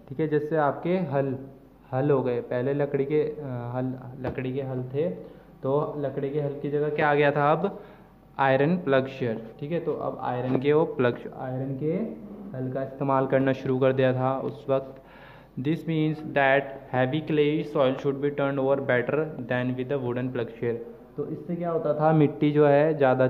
ठीक है जिससे आपके हल हल हो गए पहले लकड़ी के हल लकड़ी के हल थे तो लकड़ी के हल की जगह क्या आ गया था अब आयरन प्लग शेयर ठीक है तो अब आयरन के वो प्लग आयरन के हल का इस्तेमाल करना शुरू कर दिया था उस वक्त this means that heavy clay soil should be turn over better than with the wooden ploughshare तो इससे क्या होता था मिट्टी जो है ज़्यादा